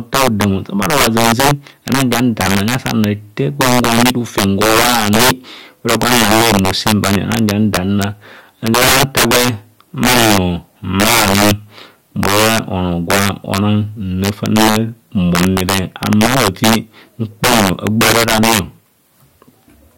otta hodaam o. Mma nra obhazi hanzeng ani hanja daa nar. Ora bhanthaa gwene ma ona nro mma anum mona nra fa nra mom ani.